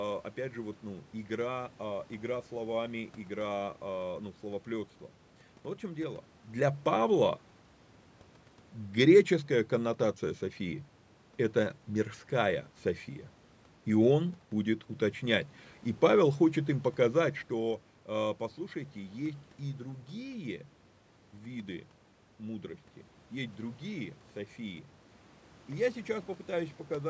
опять же, вот, ну, игра, а, игра словами, игра, а, ну, словоплетство. вот в чем дело. Для Павла греческая коннотация Софии – это мирская София. И он будет уточнять. И Павел хочет им показать, что, послушайте, есть и другие виды мудрости, есть другие Софии – я сейчас попытаюсь показать